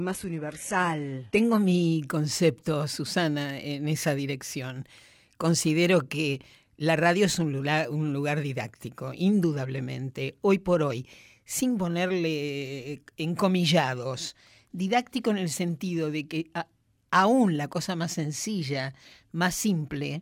más universal. Tengo mi concepto, Susana, en esa dirección. Considero que la radio es un lugar, un lugar didáctico, indudablemente, hoy por hoy, sin ponerle eh, encomillados didáctico en el sentido de que ah, aún la cosa más sencilla, más simple,